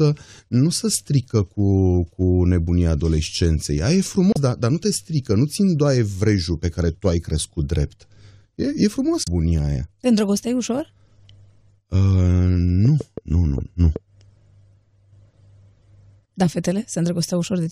nu se strică cu, cu nebunia adolescenței. Aia e frumos, dar, dar nu te strică, nu țin doaie vrejul pe care tu ai crescut drept. E, e frumoasă nebunia aia. Te îndrăgosteai ușor? Uh, nu, nu, nu, nu. Da, fetele se îndrăgosteau ușor de